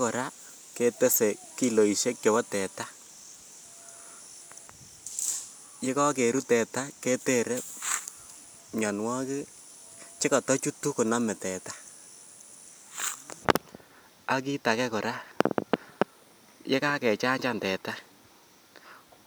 koraa ketese kiloishek chebo teta ye kokerut teta ketere mionwokik che Koto chutu konome teta ak kit agee koraa yee kagechachan teta